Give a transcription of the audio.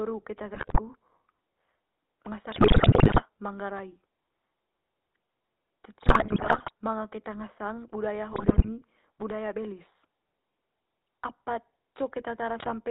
ru keta gaku, ngasang beo dami gah manggarai. Te ca'n gah manga keta ngasang budaya ho'o dami budaya belis. Apa co keta tara sampe